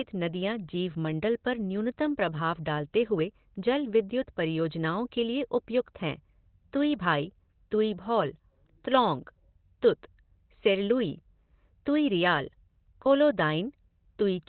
नदियाँ जीवमंडल पर न्यूनतम प्रभाव डालते हुए जल विद्युत परियोजनाओं के लिए उपयुक्त हैं तुइभाइ, तुइभौल, त्लौंग, तुत, सेरलुइ, तुइरियाल, कोलोदाइन,